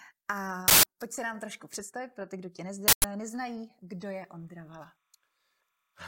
a pojď se nám trošku představit pro ty, kdo tě neznají, kdo je Ondra Vala.